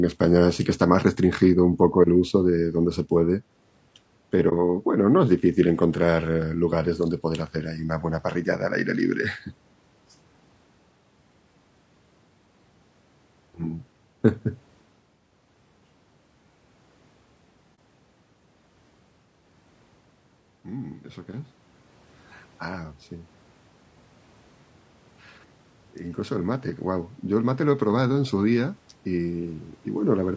España sí que está más restringido un poco el uso de donde se puede, pero bueno, no es difícil encontrar eh, lugares donde poder hacer ahí una buena parrillada al aire libre. Mm. Mm, ¿eso qué es? Ah, sí. Incluso el mate, wow. Yo el mate lo he probado en su día y, y bueno, la verdad